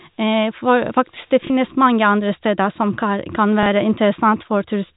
For faktisk det finnes mange andre steder som kar kan være interessant for turister.